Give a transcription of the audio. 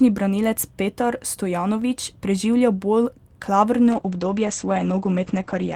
branilec Petar Stojanović preživlja bolj klavrno obdobje svoje nogometne kariere.